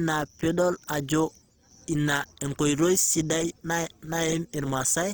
ina peyie idol ajo ina enkoitoi sidai naim irmaasai